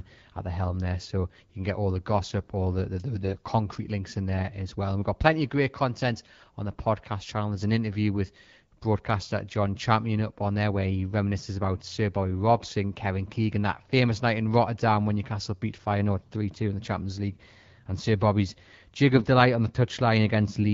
at the helm there, so you can get all the gossip, all the, the, the, the concrete links in there as well. And we've got plenty of great content on the podcast channel. There's an interview with broadcaster John Champion up on there where he reminisces about Sir Bobby Robson, Kevin Keegan, that famous night in Rotterdam when Newcastle beat Feyenoord 3-2 in the Champions League and Sir Bobby's jig of delight on the touchline against